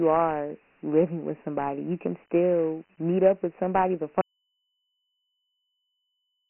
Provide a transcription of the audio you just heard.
you are living with somebody, you can still meet up with somebody the fuck